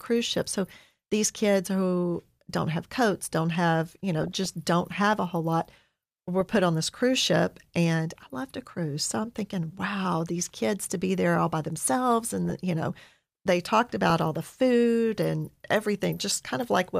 cruise ship. So these kids who don't have coats, don't have, you know, just don't have a whole lot, were put on this cruise ship. And I love to cruise. So I'm thinking, wow, these kids to be there all by themselves. And, you know, they talked about all the food and everything, just kind of like